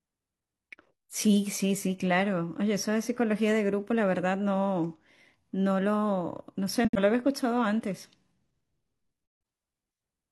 Sí, sí, sí, claro. Oye, eso de psicología de grupo, la verdad, no, no lo, no sé, no lo había escuchado antes.